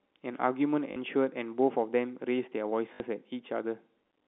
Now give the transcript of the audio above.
an argument ensued and both of them raised their voices at each other